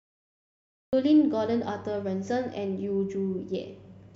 Rulin Gordon Arthur Ransome and Yu Zhuye